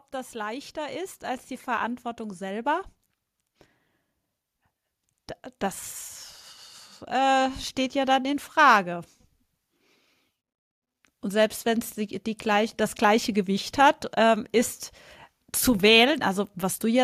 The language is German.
das leichter ist als die Verantwortung selber, das äh, steht ja dann in Frage. Und selbst wenn es die, die gleich, das gleiche Gewicht hat, ähm, ist zu wählen, also was du jetzt